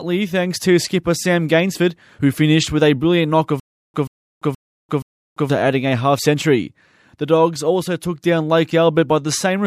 thanks to skipper Sam Gainsford, who finished with a brilliant knock of adding a half century. The Dogs also took down Lake Albert by the same